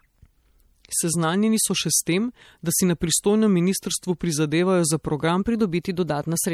Seznanjeni so še s tem, da si na pristojnem ministrstvu prizadevajo za program pridobiti dodatna